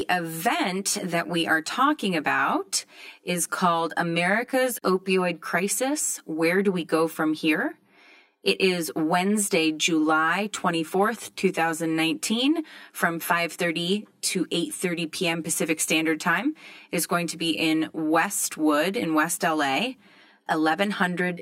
event that we are talking about is called America's Opioid Crisis Where Do We Go From Here? It is Wednesday, July 24th, 2019 from 5:30 to 8:30 p.m. Pacific Standard Time. It is going to be in Westwood in West LA, 1100